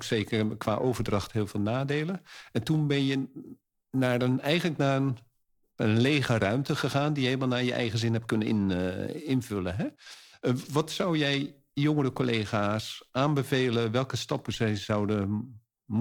zeker qua overdracht heel veel nadelen. En toen ben je naar een, eigenlijk naar een, lege ruimte gegaan, die je helemaal naar je eigen zin hebt kunnen eh, invullen. Hè? wat zou jij jongere collega's aanbevelen welke stappen zij zouden